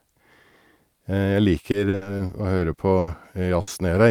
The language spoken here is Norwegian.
Jeg liker å høre på jazz når jeg